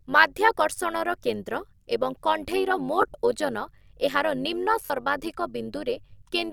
ମାଧ୍ୟାକର୍ଷଣର କେନ୍ଦ୍ର ଏବଂ କଣ୍ଢେଇର ମୋଟ ଓଜନ ଏହାର ନିମ୍ନ-ସର୍ବାଧିକ ବିନ୍ଦୁରେ